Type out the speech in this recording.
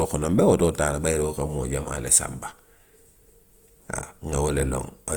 kono. nbe otoo taa la bayiri wo ka moo jamaa le sanba, haa, nŋa wo le loŋ.